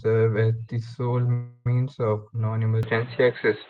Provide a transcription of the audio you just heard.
serve as the sole means of non-emergency access.